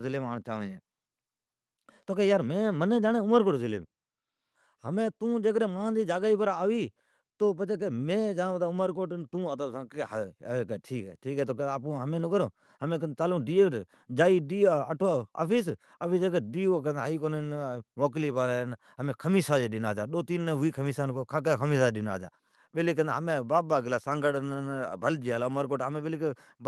ضلعیم آڑ چاھوین، منین جاڑین ہے عمرکوٹ۔ مین تانجی جگائیم اڑ چاھوین تون مانجی جگائیم آڑ چاھوی کہ ھوی۔ تو چال اپون چالون ڈی ای ٹھون ڈی او موکلی بر ھوی کیلی خمیسا ڈن آجا، خماسان اجان ڈو تین ڈنین ھوی۔ بابا گلا سانگھڑ بھلجی الا عمرکوٹ۔